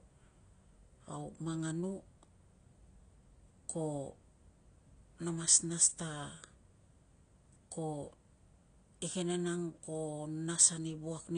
au manganu ko, na mas, nas ta ko igenen ang ko nas ani vuak ani